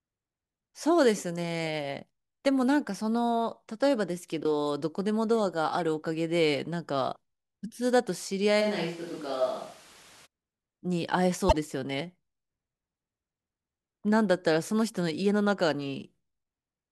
そうですね。でもなんかその、例えばですけど、どこでもドアがあるおかげで、なんか普通だと知り合えない人とかに会えそうですよね。なんだったらその人の家の中に